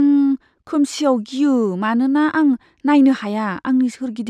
आं खोमसिआव गियो मानोना आं नायनो हाया आंनि सोरगिदिं